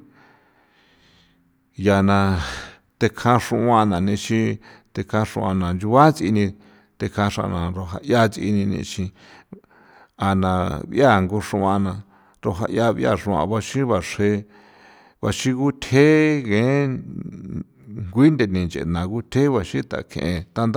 ya na tekjan xruana nixin tekjan xruana nchuba ts'ini tekjan xrana rajuaya ts'ini nixi a na b'ia nguxruana xrojaya b'ia xruan baxi baxe baxi guthje gen ngui ntheni nch'ena guthje baxi tak'e tanda